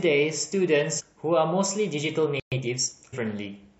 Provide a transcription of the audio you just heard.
today students who are mostly digital natives differently